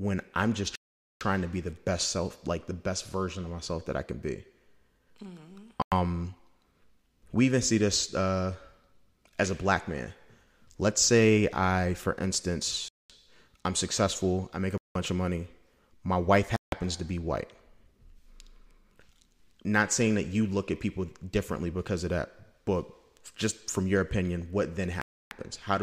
when I'm just trying to be the best self, like the best version of myself that I can be. Mm-hmm. Um, we even see this uh, as a black man. Let's say I, for instance, I'm successful, I make a bunch of money, my wife happens to be white. Not saying that you look at people differently because of that, but just from your opinion, what then happens? How